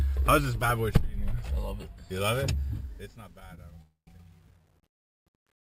How's this bad boy treating you? I love it. You love it? It's not bad, I don't think either. It's pretty nice,